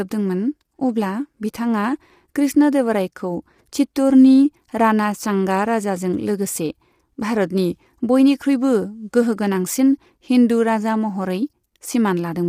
गाग्लोबदोंमोन, अब्ला बिथाङा कृष्णदेवरायखौ चित्तौड़नि राणा सांगा राजाजों लोगोसे भारतनि बयनिख्रुइबो गोहो गोनांसिन हिन्दु राजा महरै सिमान लादोंमोन।